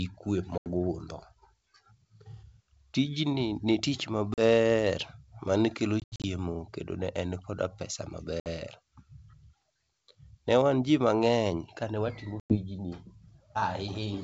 kwe mogundho. Tijni ni tich maber manekelo chiemo kendo ne en koda pesa maber. Ne wan ji mang'eny kawatimo tijni ahinya,